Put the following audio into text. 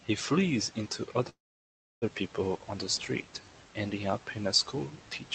He flees into other people on the street, ending up in a schoolteacher.